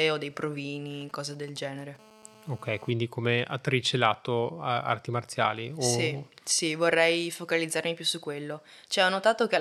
o dei provini, cose del genere. Ok, quindi come attrice lato arti marziali? O... Sì, sì, vorrei focalizzarmi più su quello. Cioè ho notato che